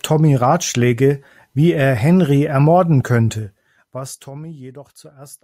Tommy Ratschläge, wie er Henry ermorden könnte, was Tommy jedoch zuerst